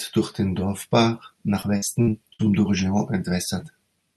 durch den Dorfbach nach Westen zum Durgeon entwässert.